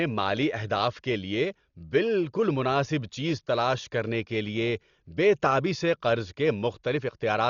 مالی اہداف کے لیے بالکل مناسب چیز تلاش کرنے کے لیے بے تابی سے قرض کے مختلف اختیارات